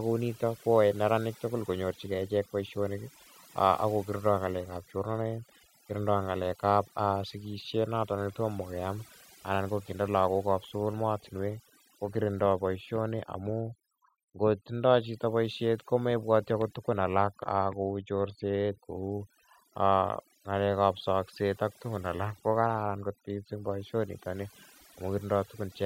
kou nitok ko yae neranik tugul konyorchigei ichek poishonik ak kokirindai ng'alek ap chornanet. Kiri dai ng'alek ap sikishet notok ne toma koyam. Kinde lagokap sukul maatinwek ko kirindai poishoni amh ngo tindai poishet ko mepwati akot tugun alak kou chorset, kou ng'alek ap sakset ak tugun alak. Ko kararan missing' poisoni amu tindai tugun